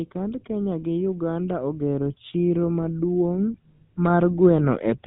Serikand Kenya gi Uganda ogero chiro maduong mar gweno e